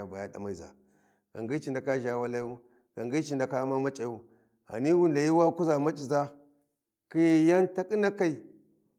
baya damayi za. Gangi ci ndaka zha walayu, gangi ci ndaka umma mac’ayu Ghani wu layi wa kuza mac’iza khi yan takkhinakai